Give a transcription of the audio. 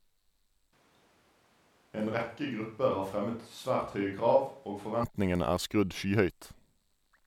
En rekke grupper har fremmet svært høye krav, og forventningene er skrudd skyhøyt.